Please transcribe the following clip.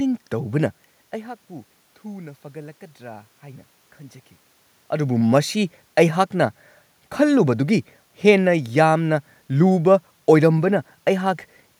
ꯇꯧꯕꯅ ꯑꯩꯍꯥꯛꯄꯨ ꯊꯨꯅ ꯐꯒꯠꯂꯛꯀꯗ꯭ꯔꯥ ꯍꯥꯏꯅ ꯈꯟꯖꯈꯤ, ꯑꯗꯨꯕꯨ ꯃꯁꯤ ꯑꯩꯍꯥꯛꯅ ꯈꯜꯂꯨꯕꯗꯨꯒꯤ ꯍꯦꯟꯅ ꯌꯥꯝꯅ ꯂꯨꯕ ꯑꯣꯏꯔꯝꯕꯅ ꯑꯩꯍꯥꯛ